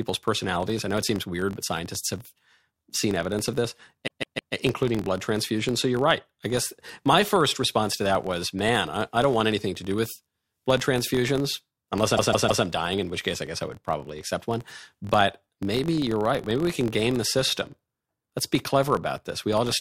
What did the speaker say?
people's personalities. I know it seems weird, but scientists have seen evidence of this, including blood transfusion. So you're right. I guess my first response to that was, man, I, I, don't want anything to do with blood transfusions unless I'm dying, in which case I guess I would probably accept one. But maybe you're right. Maybe we can game the system let's be clever about this. We all just